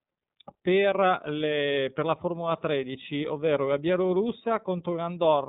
per, le, per la Formula 13, ovvero la Bielorussia contro l'Andorra,